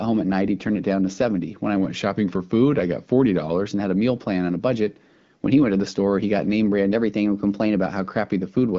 home at night, he turned it down to 70. When I went shopping for food, I got $40 and had a meal plan on a budget. When he went to the store, he got name brand everything and would complain about how crappy the food